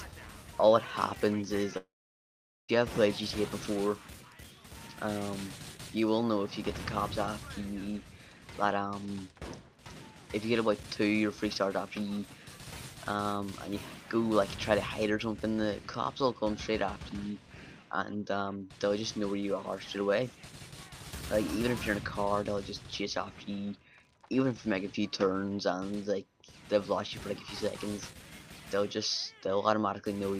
all it happens is you have played GTA before, um, you will know if you get the cops after you that um if you get about two or three stars after you um and you go like try to hide or something, the cops will come straight after you and um they'll just know where you are straight away. Like even if you're in a car, they'll just chase after you. Even if you make a few turns and like they've lost you for like a few seconds, they'll just they'll automatically know who